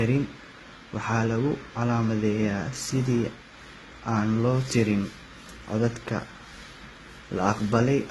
karin, waxaa lagu calaamadeeyaa sidii aan loo tirin. Codadka la aqbalay